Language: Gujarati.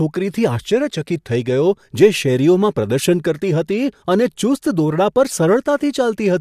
છોકરીથી આશ્ચર્યચકિત થઈ ગયો જે શેરીઓમાં પ્રદર્શન કરતી હતી અને ચુસ્ત દોરડા પર સરળતાથી ચાલતી